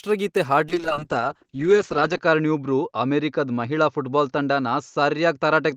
ರಾಷ್ಟ್ರಗೀತೆ ಹಾಡ್ಲಿಲ್ಲ ಅಂತ ಯು.ಎಸ್. ರಾಜಕಾರ್ಣಿ ಒಬ್ರು ಅಮೆರಿಕದ್ ಮಹಿಳಾ ಫುಟ್ಬಾಲ್ ತಂಡನ ಸರ್ಯಾಗ್ ತರಾಟೆಗ್